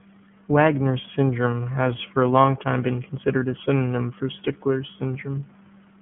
Wagner's syndrome has for a long time been considered a synonym for Stickler's syndrome.